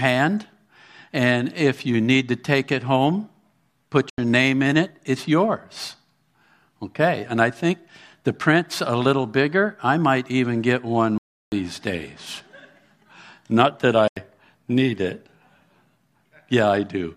hand. And if you need to take it home, put your name in it. It's yours. Okay, and I think the print's a little bigger. I might even get one these days. Not that I need it. Yeah, I do.